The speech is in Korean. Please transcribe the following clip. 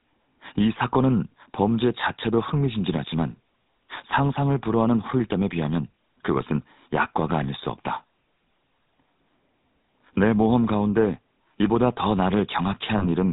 이 사건은 범죄 자체도 흥미진진하지만 상상을 불허하는 후일담에 비하면 그것은 약과가 아닐 수 없다. 내 모험 가운데 이보다 더 나를 경악해 한 일은